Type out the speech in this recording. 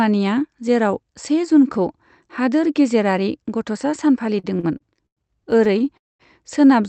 जार्मानिआ जेराव से जूनखौ हादोर गेजेरारि गथ'सा सान फालिदोंमोन, ओरै सोनाब